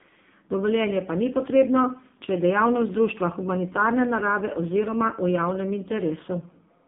Dovoljenje pa ni potrebno, če je dejavnost društva humanitarne narave oziroma v javnem interesu.